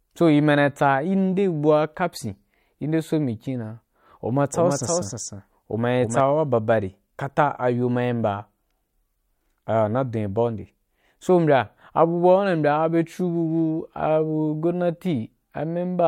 so i ma na tsa i nde ndo’a kapyin nna nde so mikyin dan u ma nna nde so mikyim an u ma tsa a̍ san san u ma tsa wa ba ba re kata, a yo ma yi mba a wa na dun ri bau, so mbya abu ba una yi mbya abye cu bye bu a a abu gonnati, a member,